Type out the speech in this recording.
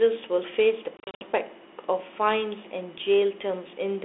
will face the prospect of fines and jail terms in the